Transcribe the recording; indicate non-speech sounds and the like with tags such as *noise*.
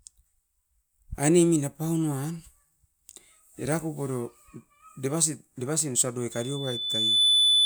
Ainemin apaunuan erakoporio *noise* devasin osia kariovait tai.